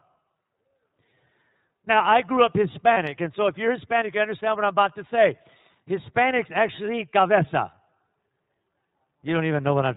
Now, I grew up Hispanic, and so if you're Hispanic, you understand what I'm about to say. Hispanics actually eat cabeza. You don't even know what I'm